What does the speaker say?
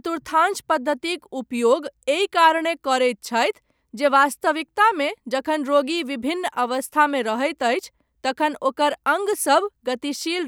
चतुर्थांश पद्धतिक उपयोग एहि कारणेँ करैत छथि जे वास्तविकतामे जखन रोगी विभिन्न अवस्थामे रहैत अछि तखन ओकर अङ्ग सभ गतिशील